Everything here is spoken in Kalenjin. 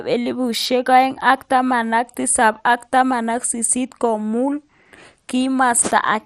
elipushek aeng ak taman ak tisap ak taman ak sisit komui kimosta